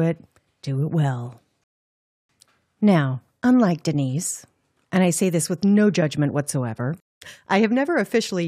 it, do it well. Now, unlike Denise, and I say this with no judgment whatsoever, I have never officially